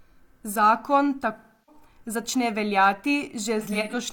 Zakon tako začne veljati že z letošnjim